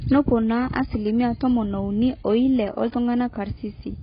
nepona asilimia tomoniuni ooile ooltung'anak karsisi